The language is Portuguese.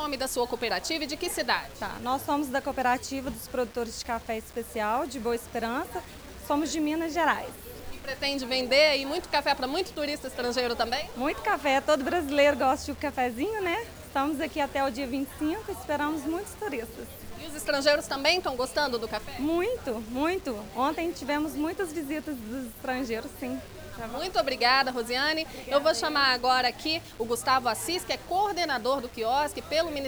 nome da sua cooperativa e de que cidade? Tá, nós somos da Cooperativa dos Produtores de Café Especial de Boa Esperança, somos de Minas Gerais. E pretende vender e muito café para muito turista estrangeiro também? Muito café, todo brasileiro gosta de um cafezinho, né? Estamos aqui até o dia 25 e esperamos muitos turistas. E os estrangeiros também estão gostando do café? Muito, muito. Ontem tivemos muitas visitas dos estrangeiros, sim. Tá, muito obrigada, Rosiane. Eu vou chamar agora aqui o Gustavo Assis, que é coordenador do quiosque pelo